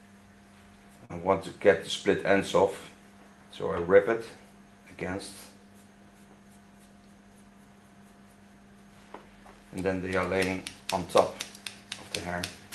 to get the split ends off. So I rip it against. And then they are laying on top of the hair.